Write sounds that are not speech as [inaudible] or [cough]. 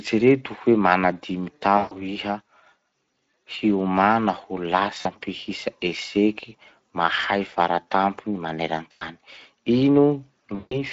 Eritsereto hoe mana dimy tao iha [hesitation] hiomana ho lasa mpihisa eseky mahay faratampony manerantany. Ino